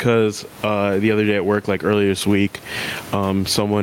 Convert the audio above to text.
because uh, the other day at work, like earlier this week, um, someone